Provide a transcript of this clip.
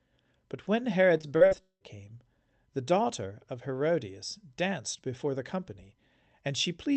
But when Herod's birthday came, the daughter of Herodias danced before the company, and she pleased